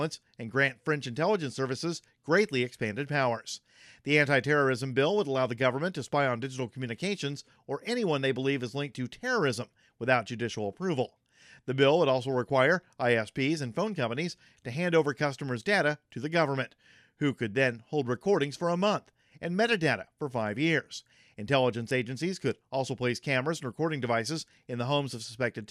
and grant French intelligence services greatly expanded powers. The anti terrorism bill would allow the government to spy on digital communications or anyone they believe is linked to terrorism without judicial approval. The bill would also require ISPs and phone companies to hand over customers' data to the government, who could then hold recordings for a month and metadata for five years. Intelligence agencies could also place cameras and recording devices in the homes of suspected